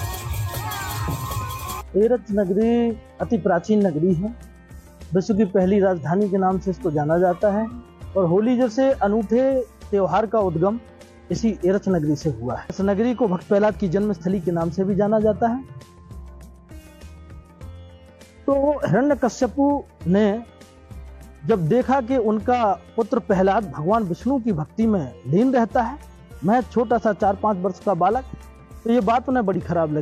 एरत नगरी अति प्राचीन नगरी है विश्व की पहली राजधानी के नाम से इसको जाना जाता है और होली जैसे अनूठे त्यौहार का उद्गम इसी एरथ नगरी से हुआ है इस नगरी को भक्त प्रहलाद की जन्मस्थली के नाम से भी जाना जाता है तो कश्यपु ने जब देखा कि उनका पुत्र प्रहलाद भगवान विष्णु की भक्ति में लीन रहता है मैं छोटा सा चार पाँच वर्ष का बालक तो ये बात उन्हें बड़ी खराब